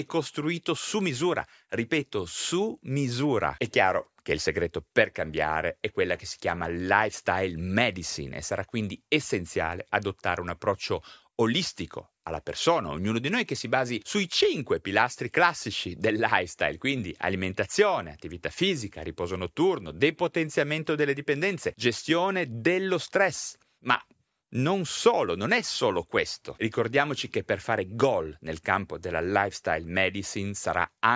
costruito su misura, ripeto, su misura. È chiaro che il segreto per cambiare è quella che si chiama lifestyle medicine e sarà quindi essenziale adottare un approccio olistico alla persona, ognuno di noi che si basi sui cinque pilastri classici del lifestyle, quindi alimentazione, attività fisica, riposo notturno, depotenziamento delle dipendenze, gestione dello stress. Ma non solo, non è solo questo. Ricordiamoci che per fare gol nel campo della lifestyle medicine sarà